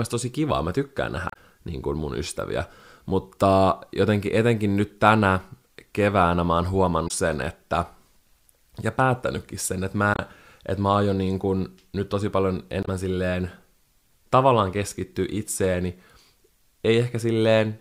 mielestä tosi kivaa, mä tykkään nähdä niin kuin mun ystäviä. Mutta jotenkin etenkin nyt tänä keväänä mä oon huomannut sen, että, ja päättänytkin sen, että mä, että mä aion niin kun nyt tosi paljon enemmän silleen tavallaan keskittyä itseeni, ei ehkä silleen